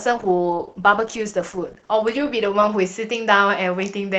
person who barbecues the food or would you be the one who is sitting down and waiting